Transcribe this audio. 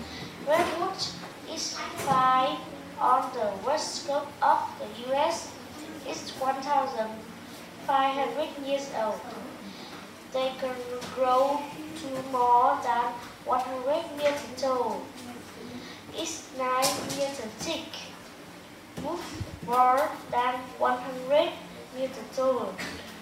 Redwood is found on the west coast of the US. It's 1,500 years old. They can grow to more more than 100 meters tall.